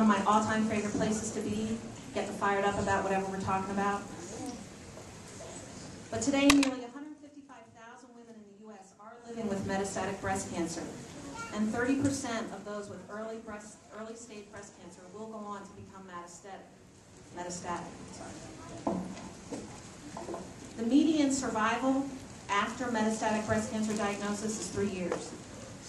of my all-time favorite places to be, get fired up about whatever we're talking about. But today, nearly 155,000 women in the U.S. are living with metastatic breast cancer, and 30% of those with early, breast, early stage breast cancer will go on to become metastatic. metastatic sorry. The median survival after metastatic breast cancer diagnosis is three years.